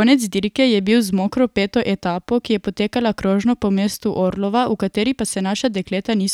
Konec dirke je bil z mokro peto etapo, ki je potekala krožno po mestu Orlova, v kateri pa se naša dekleta niso